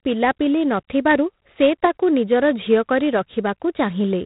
ପିଲାପିଲି ନଥିବାରୁ, ସେ ତାକୁ ନିଜର ଝିଅ କରି ରଖିବାକୁ ଚାହିଁଲେ ।